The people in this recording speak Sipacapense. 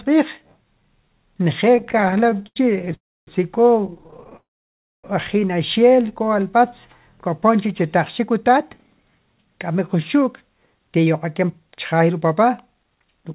awoosq'iij, njeel ke'ajk'lob' chi' ri'ji'naxeel ko' alb'atz ko'poon chi' chu rtaqxik wu taat. xk'amb'ik jun xu'k, xt'e yo'qa'nken chjaay ruk' papa,